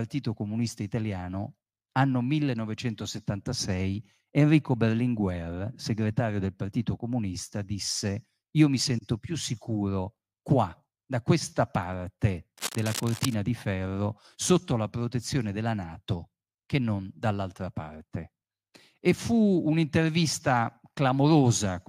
Partito Comunista Italiano, anno 1976, Enrico Berlinguer, segretario del Partito Comunista, disse io mi sento più sicuro qua, da questa parte della cortina di ferro, sotto la protezione della Nato, che non dall'altra parte. E fu un'intervista clamorosa